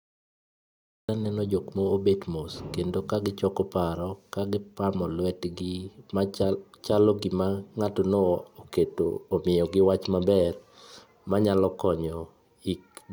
Picha ni aneno jok ma obet mos kendo ka gichoko paro, ka gipamo lwetgi, ma chalo gima ng'ato omiyogi wach maber ma nyalo konyo